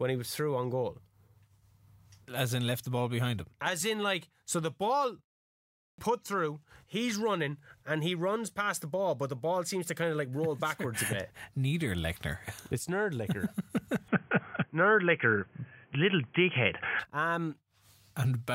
when he was through on goal. As in, left the ball behind him. As in, like, so the ball put through. He's running and he runs past the ball, but the ball seems to kind of like roll backwards a bit. Neither It's Nerdlicker. Nerdlicker little dickhead. Um, and